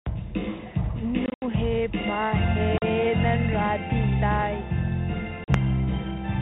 Nu he pa he nan ra dih lai.